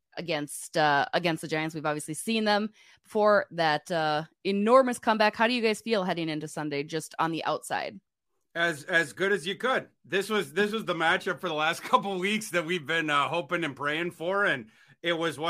against uh, against the Giants. We've obviously seen them before that uh, enormous comeback. How do you guys feel heading into Sunday, just on the outside? As as good as you could. This was this was the matchup for the last couple weeks that we've been uh, hoping and praying for, and it was what